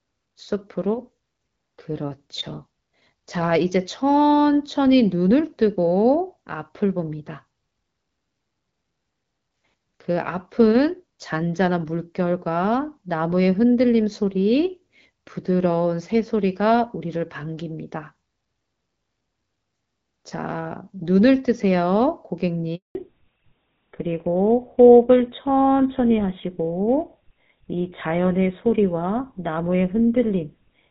숲으로. 그렇죠. 자, 이제 천천히 눈을 뜨고 앞을 봅니다. 그 앞은 잔잔한 물결과 나무의 흔들림 소리, 부드러운 새소리가 우리를 반깁니다. 자, 눈을 뜨세요, 고객님. 그리고 호흡을 천천히 하시고, 이 자연의 소리와 나무의 흔들림,